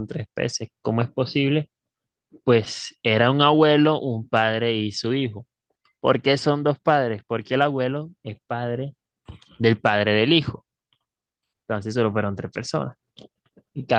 tres peces. ¿Cómo es posible? Pues era un abuelo, un padre y su hijo. ¿Por qué son dos padres? Porque el abuelo es padre del padre del hijo. Entonces solo fueron tres personas y cada